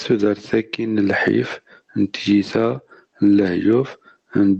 tudert-aki n lḥif, n tyita, n lahyuf, n